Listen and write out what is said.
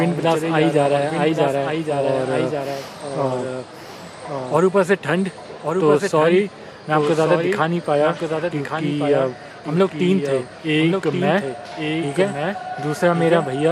हूँ चले जा रहा हूँ और विंड ब्लास्ट आ ही जा रहा है आ ही जा रहा है और और ऊपर से ठंड तो सॉरी मैं आपको ज़्यादा दिखा नहीं पाया क्योंकि हम लोग तीन थे एक मैं ठीक है